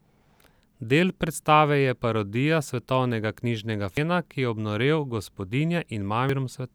Del predstave je parodija svetovnega knjižnega fenomena, ki je obnorel gospodinje in mamice širom sveta.